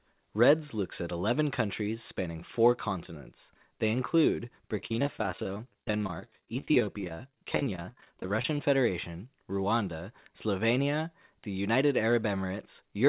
Reds looks at 11 countries spanning four continents. They include Burkina Faso, Denmark, Ethiopia, Kenya, the Russian Federation, Rwanda, Slovenia, the United Arab Emirates,